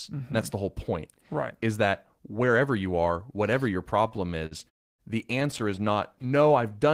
Mm-hmm. that's the whole point. Right. Is that wherever you are, whatever your problem is, the answer is not no, I've done